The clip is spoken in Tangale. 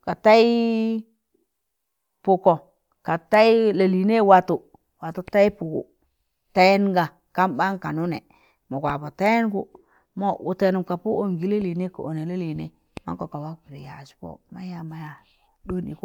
ka taị pụkọ ka taị lalịịnẹị watọ watọ taị pụmụ tayụnga kam ɓaan ka nụnẹ ma kwa pọ ta yụngụ mọ wụtẹnụm ka pọ ọngị lalịnẹị ka ọnẹ lalịnẹị mankọ ka wak pịdị yaịz pọ maaya maya ɗọọn ịkụ